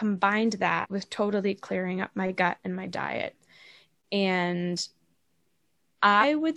combined that with totally clearing up my gut and my diet. And I would